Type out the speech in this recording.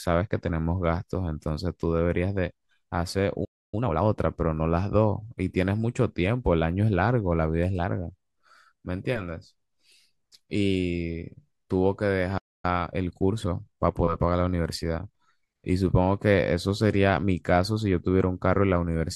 sabes que tenemos gastos, entonces tú deberías de hacer una o la otra, pero no las dos. Y tienes mucho tiempo, el año es largo, la vida es larga, ¿me entiendes? Y tuvo que dejar el curso para poder pagar la universidad. Y supongo que eso sería mi caso si yo tuviera un carro en la universidad,